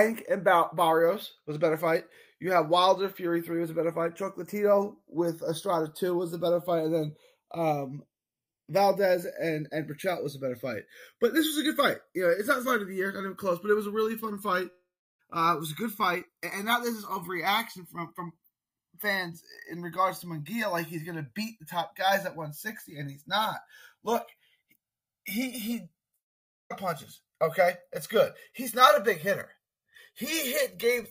Tank and ba- Barrios was a better fight. You have Wilder Fury three was a better fight. Chocolatito with Estrada two was a better fight, and then um, Valdez and and Berchelt was a better fight. But this was a good fight. You know, it's not fight of the year, not even close, but it was a really fun fight. Uh, it was a good fight, and now this is overreaction from from fans in regards to Munguia, like he's going to beat the top guys at 160, and he's not. Look, he he punches. Okay, it's good. He's not a big hitter. He hit Gabe